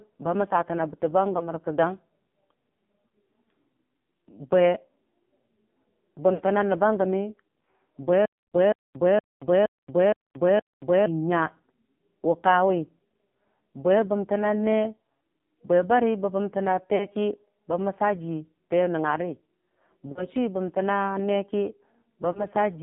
ba məsatən na bətəm ba gəm kə rə silai bwe ba dəmbi ba rə kəkgang bwe bəmtənna nəbba gəmmii wbe jiinya wʊ kawi bwe bəmtənna nee bwe bari bə bəmtəna teeki ba mɨsajii tee nəngnga ri bwe chʊwi bəmtəna neeki ba mɨsajii